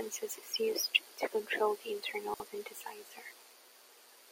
is used to control the internal synthesiser.